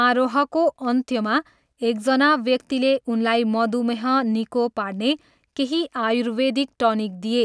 समारोहको अन्त्यमा, एकजना व्यक्तिले उनलाई मधुमेह निको पार्ने केही आयुर्वेदिक टनिक दिए।